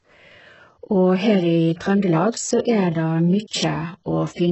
Og her i Trøndelag så er det mye å